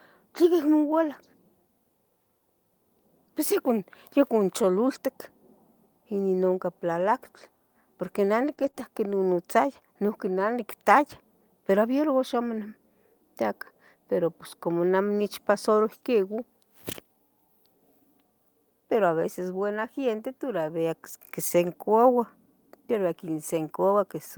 tleca acmo uala, pos yocon yoconchololtic inin nonca plalacatl, porque neh oniquitac quinonotzayah noiqui neh nictaya pero abier axan monotiaca, pero pos como neh amo nechpasaro ihquiu, pero a veces buena gente toravia icsincuauah, toravia icsincuauah